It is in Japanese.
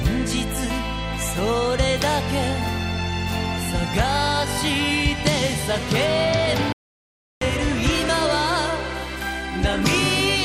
実それだけ探して叫んる今は涙